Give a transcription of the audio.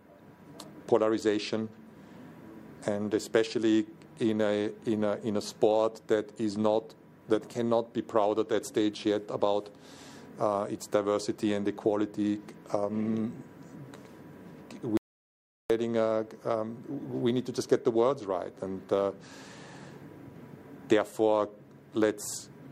polarization and especially in a, in a, in a sport that is not that cannot be proud at that stage yet about uh, its diversity and equality. Um, we threading a, um, we need to just get the words right and uh, therefore let's